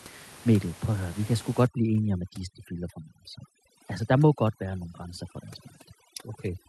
Mikkel, prøv at høre. Vi kan sgu godt blive enige om, at Disney fylder for meget, så. Altså, der må godt være nogle grænser for deres magt. Okay, så er